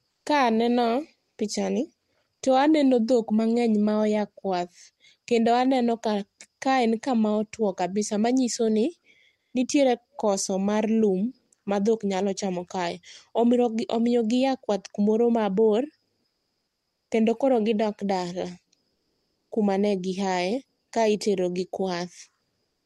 Ka aneno pichani, to aneno dhok mang'eny ma oya kwath. Kendo aneno ka en kama otuo kabisa manyiso ni, nitiere koso mar lum ma dhok nyalo chamo kae. Omiyo gia kwath kumoro mabor, kendo koro gidok dala kumane gihae ka iterogi kwath.